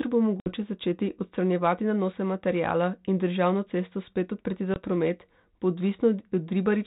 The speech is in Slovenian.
bo mogoče začeti odstranjevati nanose materiala in državno cesto spet odpreti za promet, bo odvisno od Ribaričeve